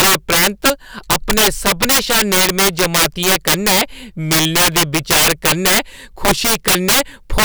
बʼरें परैंत्त अपने सभनें शा नेड़में जमातियें कन्नै मिलने दे विचार कन्नै खुशी कन्नै